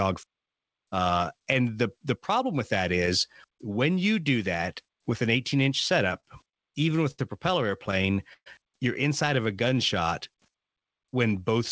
dog. Uh, and the the problem with that is when you do that with an 18 inch setup, even with a propeller airplane, you're inside of a gunshot when both